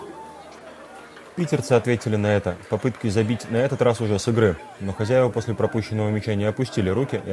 Питерцы ответили на это, попытки забить на этот раз уже с игры, но хозяева после пропущенного мяча не опустили руки и